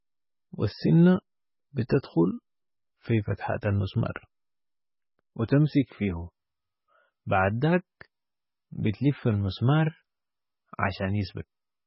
و السنة بتدخل في فتحة المسمار و بتمسك فيهو بعداك بتلف المسمار عشان يسبت